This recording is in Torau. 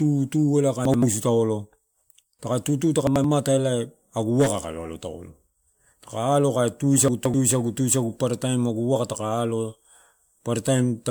tu- tu elae kae mausu taolo, takae aloa elai ka tusagu, tusagu, tusagu parataim agu vaka takae aloa parataim